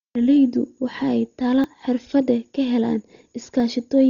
Beeraleydu waxay talo xirfadeed ka helaan iskaashatooyinka.